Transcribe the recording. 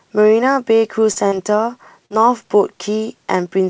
Marina Bay Cruise Centre North Boat Quay and